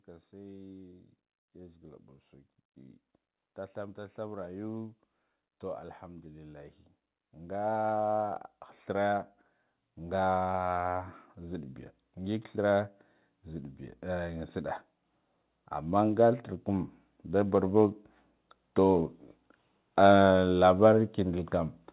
sai yazegala bau saiki tatham tatham ragu to alhamdulillah, nga threa nga nzidd biy ngig threa nzidde biya an nzida, amman nga threa kam da barbug loh on labar kineta kum